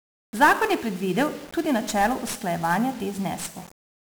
Zakon je predvidel tudi načelo usklajevanja teh zneskov.